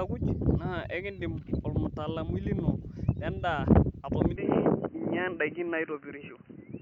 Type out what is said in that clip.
naa enkidim olmutaalamui lino lendaa atomitiki inya ndaiki naitopirisho.